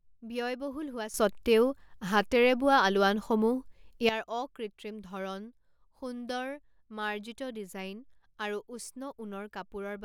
ব্যয়বহুল হোৱা সত্বেও, হাতেৰে বোৱা আলোৱানসমূহ ইয়াৰ অকৃত্ৰিম ধৰণ, সুন্দৰ, মাৰ্জিত ডিজাইন, আৰু উষ্ণ ঊণৰ কাপোৰৰ